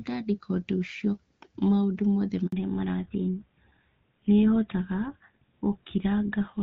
ndandĩka ũndũ ũcio maũndũ marĩa mothe marathiĩ nĩhotaga gũkira, ngahorera